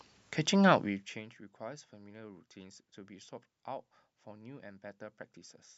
catching up with change requires familiar routines to be swapped out for new and better practices